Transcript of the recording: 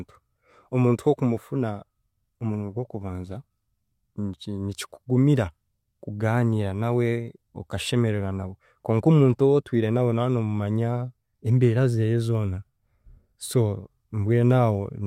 omuntu kw’okumufuna omurundi gw'okubanza niki nikikugumira kugaanira nawe okashemererwa nawe, konka omuntu owootwire nawe no noomumanya embeera zeeye zoona so mbwenu aho